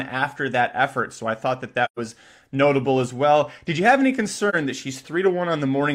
after that effort so i thought that that was notable as well. Did you have any concern that she's three to one on the morning